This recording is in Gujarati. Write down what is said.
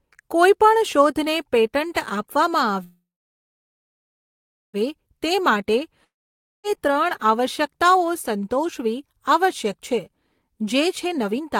કોઈપણ શોધને પેટન્ટ આપવામાં આવે તે માટે ત્રણ આવશ્યકતાઓ સંતોષવી આવશ્યક છે, જે છે નવીનતા,